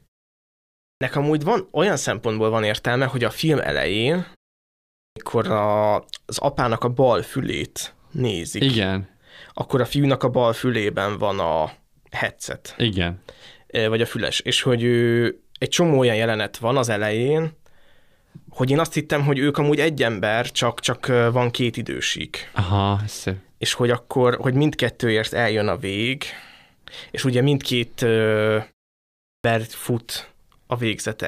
Ennek amúgy van, olyan szempontból van értelme, hogy a film elején, amikor a, az apának a bal fülét nézik. Igen. Akkor a fiúnak a bal fülében van a headset. Igen. Vagy a füles. És hogy ő, egy csomó olyan jelenet van az elején, hogy én azt hittem, hogy ők amúgy egy ember, csak, csak van két idősik. Aha, szép. És hogy akkor, hogy mindkettőért eljön a vég, és ugye mindkét ö, ember fut a végzete